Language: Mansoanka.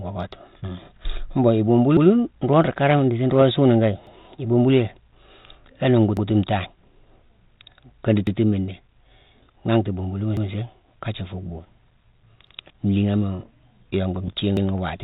ngo kottu. Mbon ibombulu, nroog nruu karaghune idithi nroog yé soonikaya, ibombulu yé: mu la nocgutu ntangne, kadatimu nnéé, nhanghti bombuluma nsiigh kajé fuu bhuune. Nlighamaa iyongu nthii waatéék,